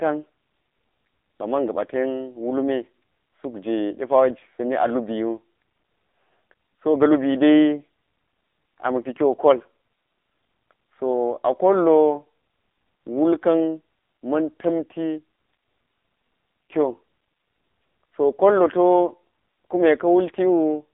baman ga̱ɓa ten wul me suk jwe da pawo sa̱ni lubiwu so ga̱ lubi de ama̱ pi kyo kol so a kol lo wulka̱ ma̱n ta̱mti kyo so kollo to kume ka̱ wultiwu